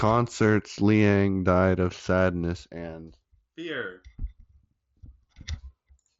Consorts Liang died of sadness and fear.